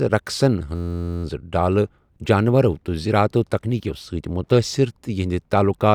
رقسن ہنزٕ ڈالہٕ جانوَرو تہٕ زَرٲعتو تکنیٖکو سۭتۍ مُتٲثِر تہٕ یِہِنٛدِ تعلُقات